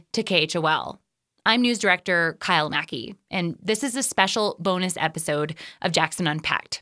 to KHOL. I'm news director Kyle Mackey, and this is a special bonus episode of Jackson Unpacked.